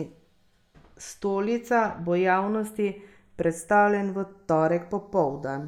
Stolica bo javnosti predstavljen v torek popoldan.